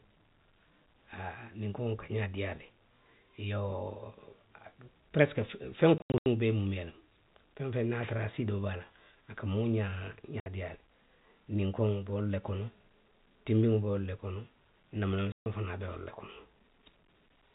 haa, ninkoŋo ka ňaa diiyaa le iyoo, aki, peresko, feŋ kumuriŋolu bee muumee loŋ. feŋ woo feŋ niŋ a ye a tara asiidoo be a la, a ka moo ňaa, xňa diiyaa le.; ninkoŋo be wolu le kono, tinbiŋo be wolu le kono. neemuna meseŋo fanaŋ be wolu le kono,.